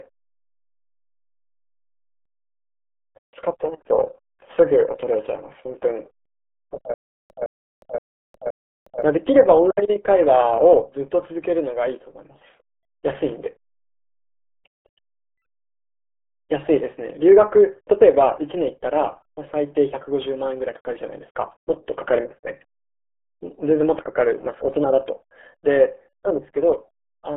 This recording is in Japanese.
使ってないと、すぐ衰えちゃいます。本当に。だから、なできればオンライン会話をずっと続けるのがいいと思います。安いんで。安いですね。留学、例えば1年行ったら、まあ最低150万円ぐらいかかるじゃないですか。もっとかかりますね。全然もっとかかります、大人だと。で、なんですけど、あ